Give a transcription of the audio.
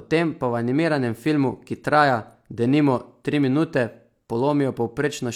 Potem pa v animiranem filmu, ki traja, denimo, tri minute, polomijo povprečno